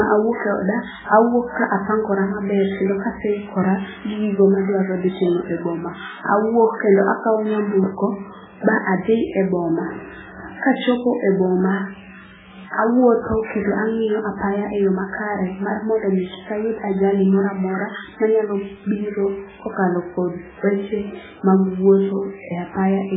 awuok e oda awuok ka apangora maber kendo kaseikora gi gigo ma adwarothitimo e boma awuok kendo akawo nyamburko ba athi e boma , kachopo e boma , awuotho kendo angi'yo e apaya e yo makare mar mondo mi kik ayud ajali mora mora manyalo biro kokalo kuom weche mag wuotho e apaya e